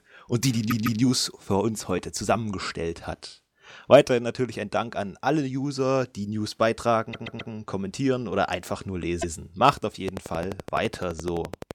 und die die News für uns heute zusammengestellt hat. Weiterhin natürlich ein Dank an alle User, die News beitragen, kommentieren oder einfach nur lesen. Macht auf jeden Fall weiter so.